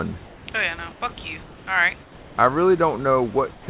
Oh yeah, no, fuck you. All right. I really don't know what could